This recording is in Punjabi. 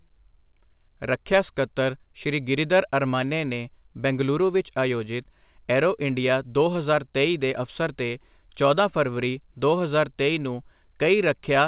ਰੱਖਿਆ ਸਕੱਤਰ ਸ਼੍ਰੀ ਗਿਰੀਧਰ ਅਰਮਾਨੇ ਨੇ ਬੰਗਲੁਰੂ ਵਿੱਚ ਆਯੋਜਿਤ ਏਅਰੋ ਇੰਡੀਆ ਦੋ ਹਜ਼ਾਰ ਤੇਈ ਦੇ ਅਵਸਰ ਤੇ ਚੌਦਾਂ ਫਰਵਰੀ ਦੋ ਹਜ਼ਾਰ ਤੇਈ ਨੂੰ ਕਈ ਰੱਖਿਆ